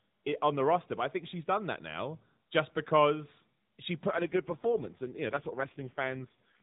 on the roster. But I think she's done that now, just because she put in a good performance, and you know that's what wrestling fans